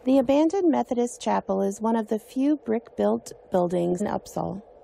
The abandoned Methodist chapel is one of the few brick-built buildings Upsall.